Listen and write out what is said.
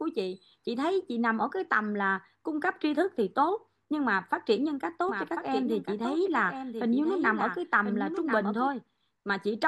của chị. Chị thấy chị nằm ở cái tầm là cung cấp tri thức thì tốt, nhưng mà phát triển nhân cách tốt cho các em thì chị thấy là hình như nó nằm ở cái tầm là trung bình thôi mà chị